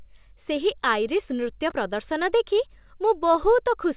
ସେହି ଆଇରିଶ୍ ନୃତ୍ୟ ପ୍ରଦର୍ଶନ ଦେଖି ମୁଁ ବହୁତ